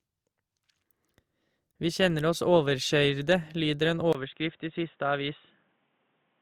"Vi kjenner oss overkøyrde" , lyder en overskrift i siste avis.